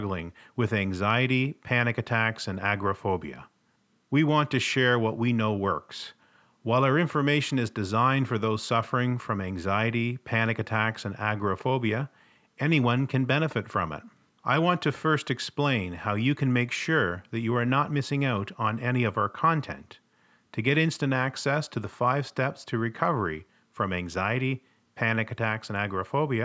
struggling with anxiety, panic attacks, and agoraphobia. We want to share what we know works. While our information is designed for those suffering from anxiety, panic attacks, and agoraphobia, anyone can benefit from it. I want to first explain how you can make sure that you are not missing out on any of our content to get instant access to the five steps to recovery from anxiety, panic attacks, and agoraphobia,